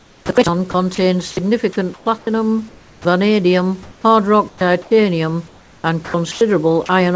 The craton contains significant platinum, vanadium, hard-rock titanium and considerable iron